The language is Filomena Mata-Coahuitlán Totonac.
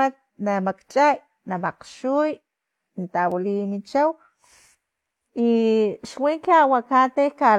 na makchay na makgxuy na tawiliy min chau i xwi ki aguacate ka